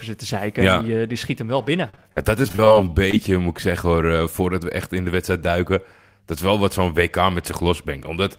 zitten zeiken. Ja. Die, eh, die schiet hem wel binnen. Ja, dat is wel een beetje, moet ik zeggen hoor, eh, voordat we echt in de wedstrijd duiken. Dat is wel wat zo'n WK met zich losbrengt. Omdat